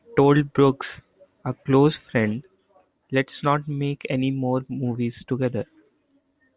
told Brooks, a close friend, let's not make any more movies together.